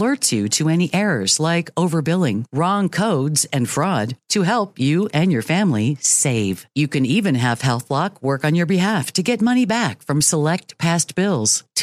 alerts you to any errors like overbilling, wrong codes, and fraud to help you and your family save. You can even have HealthLock work on your behalf to get money back from select past bills. To